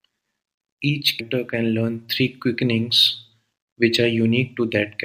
Each character can learn three Quickenings, which are unique to that